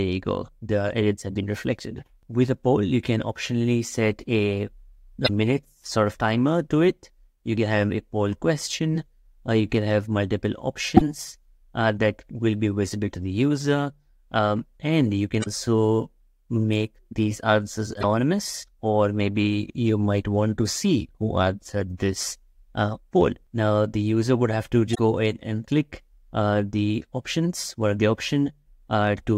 you go. The edits have been reflected. With a poll, you can optionally set a, minute sort of timer to it. You can have a poll question. or uh, you can have multiple options uh, that will be visible to the user. Um, and you can also make these answers anonymous, or maybe you might want to see who answered this uh, poll. Now, the user would have to just go in and click uh, the options, one of the option uh,